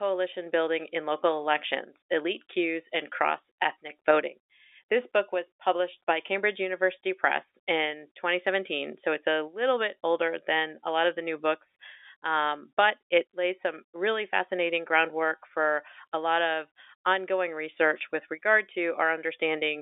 Coalition Building in Local Elections Elite Cues and Cross Ethnic Voting. This book was published by Cambridge University Press in 2017, so it's a little bit older than a lot of the new books, um, but it lays some really fascinating groundwork for a lot of ongoing research with regard to our understandings